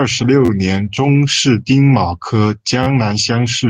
十六年中式丁卯科江南乡试